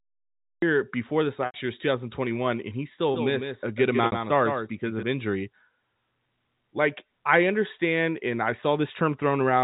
his year before this last year is 2021, and he still missed a good amount of starts because of injury. Like, I understand, and I saw this term thrown around